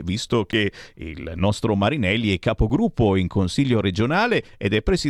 visto che il nostro Marinelli è capogruppo in Consiglio regionale ed è presidente